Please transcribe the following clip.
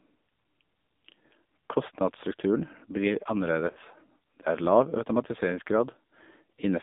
- Kostnadsstrukturen blir annerledes, det er lav automatiseringsgrad,